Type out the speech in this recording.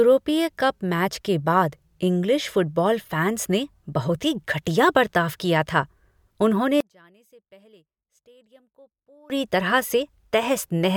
यूरोपीय cup match के बाद इंग्लिश फुटबॉल फैन्स ने बहुत ही घटिया बर्ताव किया था, उन्होंने जाने से पहले स्टेडियम को पूरी तरह से तहस नहस